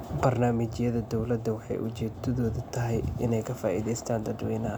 Barnaamijyada dawladu waxay ujeedadoodu tahay inay ka faa'iidaystaan ​​dadweynaha.